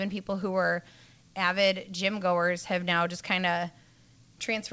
people who were avid gym goers have now just kind of transferred